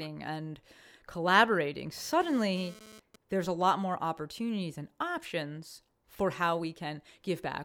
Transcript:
and collaborating, suddenly there's a lot more opportunities and options for how we can give back